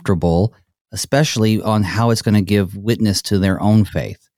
comfortable, especially on how it's going to give witness to their own faith.